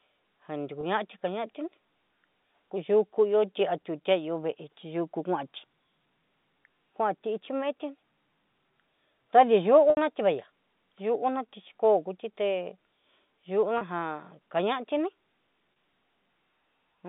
jan nrukuñati kañati ñan yukú yo'o ti'á yo'o vee ti yukú kuanti kuanti xhimeti tadiyuonti vaya yu'u nati'á xhikoó hu yuté, yu ojá ján kaña xhini,